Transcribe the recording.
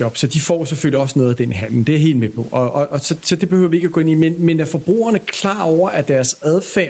så de får selvfølgelig også noget af den handel. Det er jeg helt med på, og, og, og så, så det behøver vi ikke at gå ind i. Men, men er forbrugerne klar over, at deres adfærd